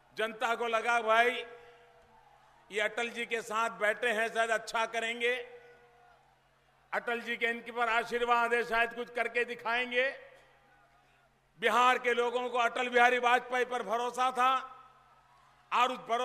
जनता को लगा भाई ये अटल जी के साथ बैठे हैं शायद अच्छा करेंगे अटल जी के इनके पर आशीर्वाद है शायद कुछ करके दिखाएंगे बिहार के लोगों को अटल बिहारी वाजपेयी पर भरोसा था और उस